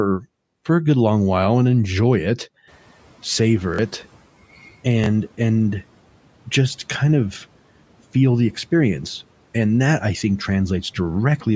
for for a good long while and enjoy it, savor it, and and just kind of feel the experience. And that I think translates directly